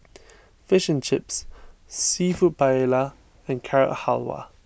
Fish and Chips Seafood Paella and Carrot Halwa